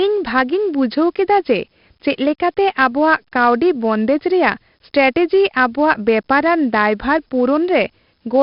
ᱤᱧ ᱵᱷᱟᱜᱤᱧ ᱵᱩᱡᱷᱟᱹᱣ ᱠᱮᱫᱟ ᱡᱮ ᱪᱮᱫ ᱞᱮᱠᱟᱛᱮ ᱟᱵᱚᱣᱟᱜ ᱠᱟᱹᱣᱰᱤ ᱵᱚᱱᱫᱮᱡ ᱨᱮᱭᱟᱜ ᱥᱴᱨᱟᱴᱮᱡᱤ ᱟᱵᱚᱣᱟᱜ ᱵᱮᱯᱟᱨᱟᱱ ᱫᱟᱭᱵᱷᱟᱨ ᱯᱩᱨᱩᱱ ᱨᱮ